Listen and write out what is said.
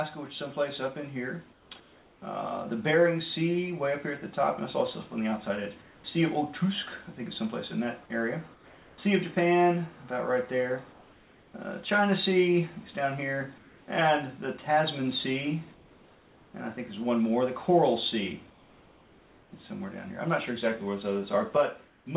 which is someplace up in here. Uh, the Bering Sea, way up here at the top, and that's saw stuff on the outside edge. Sea of Otusk, I think it's someplace in that area. Sea of Japan, about right there. Uh, China Sea, it's down here. And the Tasman Sea, and I think there's one more, the Coral Sea. It's somewhere down here. I'm not sure exactly where those others are, but